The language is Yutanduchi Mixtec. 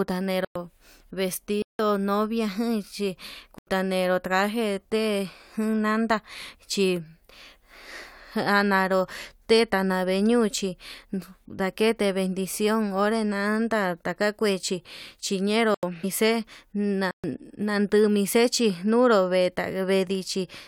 kutanero vestido novia chi jan kutanero traje te'e unanda chí janaro tetanu yeñuu chí, ndakete bendición onre nanda taka kuechi hiñeró mise nan nanteri xechi nunru vete ndichi